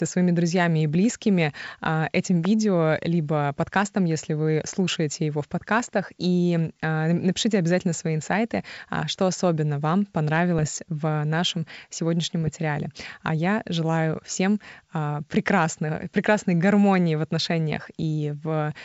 своими друзьями и близкими а, этим видео, либо подкастом, если вы слушаете его в подкастах, и а, напишите обязательно свои инсайты, что особенно вам понравилось в нашем сегодняшнем материале. А я желаю всем прекрасной, прекрасной гармонии в отношениях и в